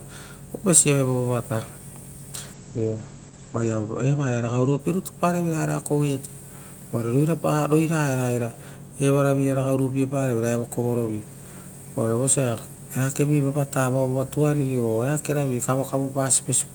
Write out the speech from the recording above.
opesie evo vavata uva eva oaia ragai oruopie rutu pareveira era koueto uvare roira eva erapa era, evaraviia ragai oruo pie parevera era koueto. Evokovorovi ora vosa eakeavi voio vavata vo tuariri oo eakerovi kavokavo siposipo.